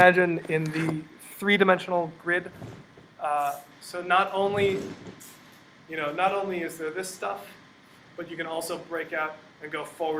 imagine in the three-dimensional grid. Uh, so not only you know, not only is there this stuff, but you can also break out and go forward